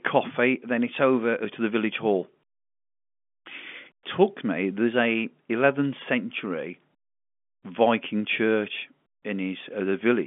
coffee, then it's over to the village hall. Took me, there's a 11th century Viking church in his uh, the village.